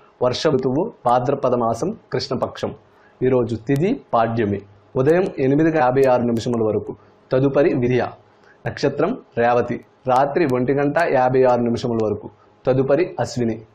వర్ష ఋతువు భాద్రపద మాసం కృష్ణపక్షం ఈరోజు తిది పాడ్యమి ఉదయం ఎనిమిది యాభై ఆరు నిమిషముల వరకు తదుపరి విధియ నక్షత్రం రేవతి రాత్రి ఒంటి గంట యాభై ఆరు నిమిషముల వరకు తదుపరి అశ్విని